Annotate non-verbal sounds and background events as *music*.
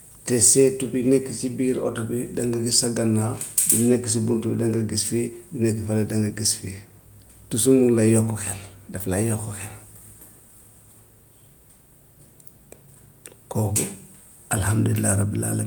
te seetu bi nekk si biir oto bi danga gis sa gannaaw, *noise* lu nekk si buntu bi danga gis fii, lu nekk fële danga gis fii, toujours mi ngi lay yokk xel, daf lay yokk xel. Kooku *noise* alhamdulilah rabil